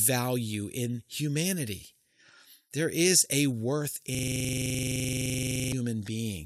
value in humanity. There is a worth in human being.